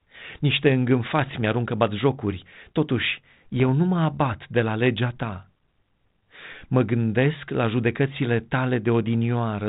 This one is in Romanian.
Niște îngânfați mi-aruncă jocuri. totuși eu nu mă abat de la legea ta. Mă gândesc la judecățile tale de odinioară,